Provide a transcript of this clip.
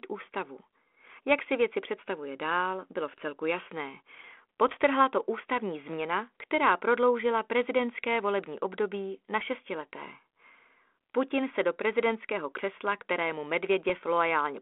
ústavu. Jak si věci představuje dál, bylo v celku jasné. Podtrhla to ústavní změna, která prodloužila prezidentské volební období na šestileté. Putin se do prezidentského křesla, kterému Medvěděv loajálně